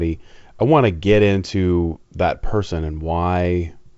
I want to get into that person and why